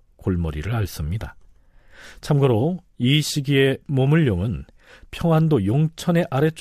골머리를 앓습니다. 참고로 이 시기에 모물룡은 평안도 용천의 아래쪽에